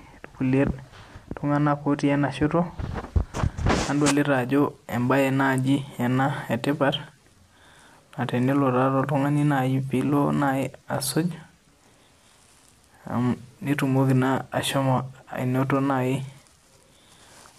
kulie tung'ana otii ena shoto nadolita Ajo mbae naaji etipat tenelo oltung'ani pilo asuj nitumoki naa ashomo anoto